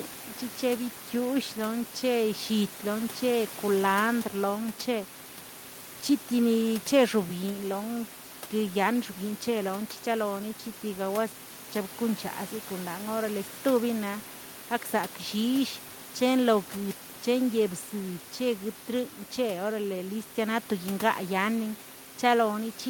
chichebityush lonche llit lonc̱he kulandr lonche, chitini chexobyin lon keyan xobyin chelonch chaloni chitigawoꞌ chab konchazə konlang orale stobinaa, akzak lli chenloguət, chenyebziit, cheguətri, c̱he orale listanota yinꞌ gaꞌa yanin chalonichiyanaꞌ